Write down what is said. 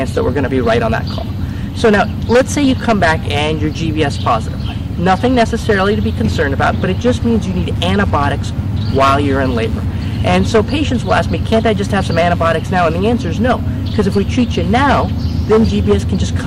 that we're gonna be right on that call. So now, let's say you come back and you're GBS positive. Nothing necessarily to be concerned about, but it just means you need antibiotics while you're in labor. And so patients will ask me, can't I just have some antibiotics now? And the answer is no, because if we treat you now, then GBS can just